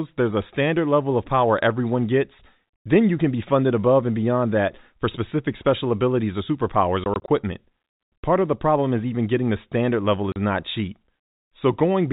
there's a standard level of power everyone gets. Then you can be funded above and beyond that for specific special abilities or superpowers or equipment. Part of the problem is even getting the standard level is not cheap. So going